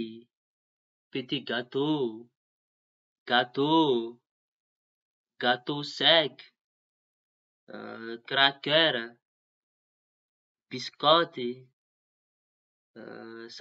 peti gatô, gatô, gatô seky, krakera, biskôty,